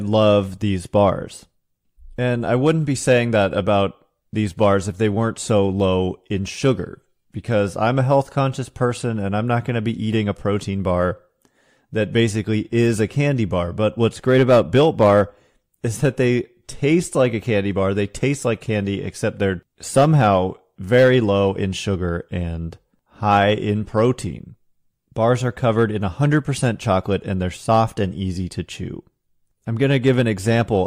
love these bars. And I wouldn't be saying that about these bars if they weren't so low in sugar because I'm a health conscious person and I'm not going to be eating a protein bar that basically is a candy bar. But what's great about Built Bar is that they taste like a candy bar. They taste like candy, except they're somehow very low in sugar and high in protein. Bars are covered in 100% chocolate and they're soft and easy to chew. I'm going to give an example